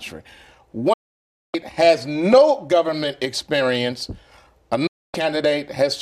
One has no government experience. Another candidate has